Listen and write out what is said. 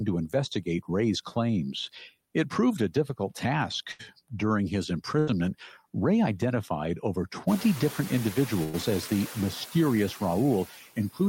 to investigate Ray's claims. It proved a difficult task. During his imprisonment, Ray identified over 20 different individuals as the mysterious Raul, including